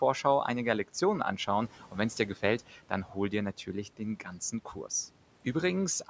Vorschau einiger Lektionen anschauen. Und wenn es dir gefällt, dann hol dir natürlich den ganzen Kurs. Übrigens